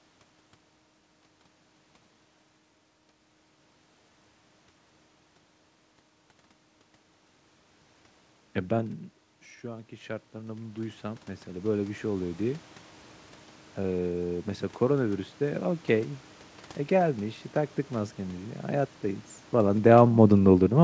E ben şu anki şartlarında bunu duysam mesela böyle bir şey oluyor diye Ee, mesela koronavirüste okey. E, gelmiş, taktık maskemizi, hayattayız falan devam modunda olurdum ama